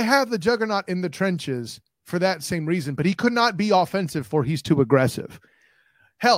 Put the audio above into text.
have the juggernaut in the trenches for that same reason, but he could not be offensive for he's too aggressive. Hell,